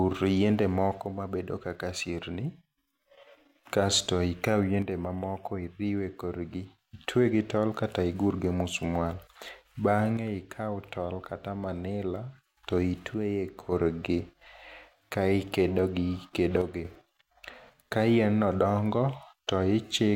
gur yiende moko mabedo kaka sirni. Kasto ikaw yiende ma moko iriw e korgi, itwe gi tol kata igur gi musmwal. Bangé ikaw tol kata manila, to itwee korgi. Kae ikedogi ikedogi. Ka yien no dongo, to ichike